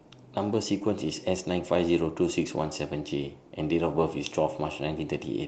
Number sequence IS S nine five Zero two six one seven J and Date of birth IS twelve March nineteen thirty